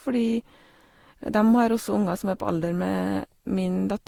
Fordi dem har også unger som er på alder med min datter.